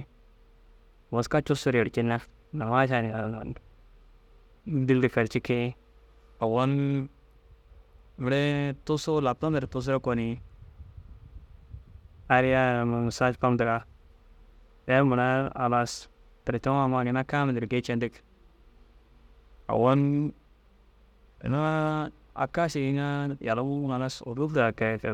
mûska cussur yercinne. Maaša ni dîllliker cikii. Ogon mire tuusoo laptan dir tuusuro ko ni «ariya ara unnu saš fam » ndigaa te murar halas tiretema huma ginna kaamil dir gei cendig. Ogon inaa aka ši inaa yalimuu halas ôlufura kege